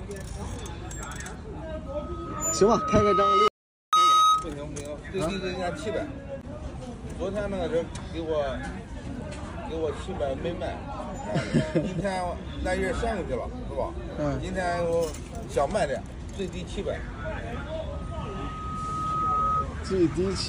行吧，开开张，六可以了。不行不行，最低人家七百。昨天那个人给我。给我七百没卖，今天那月上去了是吧？嗯。今天想卖点，最低七百，最低七